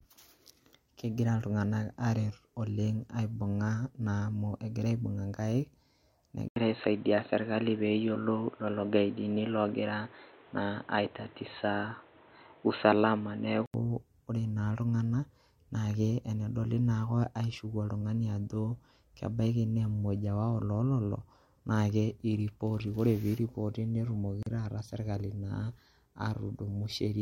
Kegira iltung'anak aret oleng' aibung'a naa amu egira aibung'a inkaik, negira aisaidia sirkali pee eyolou lelo gaidini ogira aitatisa usalama. Neeku ore naa iltung'anak naake enedoli naake oltung'ani aishuku ajo kebaiki naa mmoja wao lo lelo naake iripoti, ore piiripoti netumoki taata sirkali naa atudumu sheria